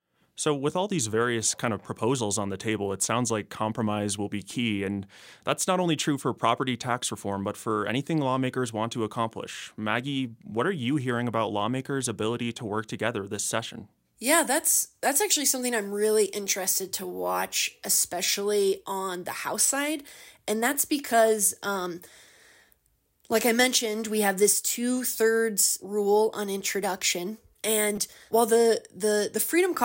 So, with all these various kind of proposals on the table, it sounds like compromise will be key. And that's not only true for property tax reform, but for anything lawmakers want to accomplish. Maggie, what are you hearing about lawmakers' ability to work together this session? Yeah, that's that's actually something I'm really interested to watch, especially on the House side, and that's because, um, like I mentioned, we have this two thirds rule on introduction and while the the the Freedom